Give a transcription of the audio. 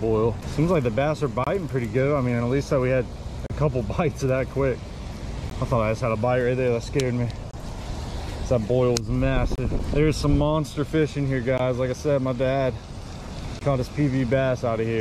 boil. Seems like the bass are biting pretty good. I mean, at least that we had a couple bites of that quick. I thought I just had a bite right there. That scared me. That boil was massive. There's some monster fish in here, guys. Like I said, my dad caught us PB bass out of here,